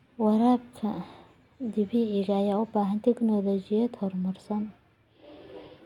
Waraabka dhibicda ayaa u baahan tignoolajiyad horumarsan.